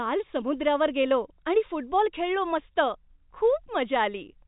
काल समुद्रावर गेलो आणि फुटबॉल खेळलो मस्त. खूप मजा आली.